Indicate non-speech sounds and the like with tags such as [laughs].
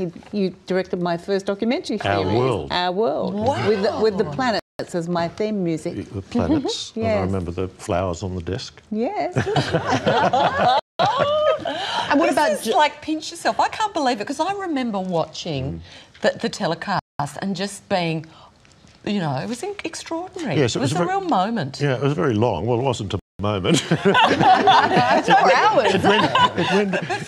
he you directed my first documentary series, Our World, Our World, wow. with the, with the planets as my theme music. The planets. yes. [laughs] And I remember the flowers on the desk. Yes. [laughs] and what this about is like pinch yourself? I can't believe it because I remember watching. Mm. The, the, telecast and just being you know, it was extraordinary. Yes, it, it was, was, a, very, real moment. Yeah, it was very long. Well, it wasn't a moment. Four [laughs] hours. It went, it went... But, but for